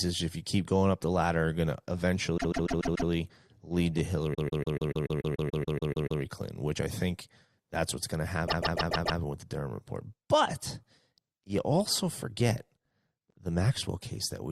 if you keep going up the ladder, are gonna eventually lead to Hillary Clinton, which I think that's what's gonna happen with the Durham report. But you also forget the Maxwell case that we